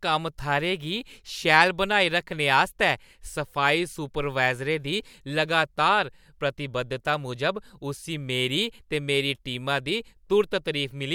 कम्म-थाह्‌रै गी शैल बनाई रक्खने आस्तै सफाई सुपरवाइज़रै दी लगातार प्रतिबद्धता मूजब उस्सी मेरी ते मेरी टीमा दी तुर्त तरीफ मिली।